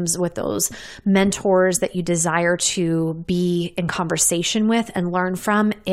with those mentors that you desire to be in conversation with and learn from.